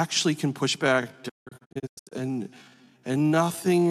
actually can push back darkness and, and nothing